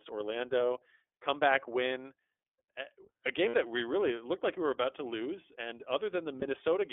Orlando comeback win, eh, a game that we really looked like we were about to lose. And other than the Minnesota